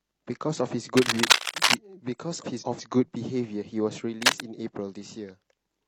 because of his good because of his good behaviour he was released in April this year